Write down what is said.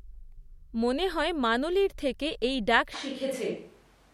মনে হয়, মানুলির থেকে এই ডাক শিখেছে।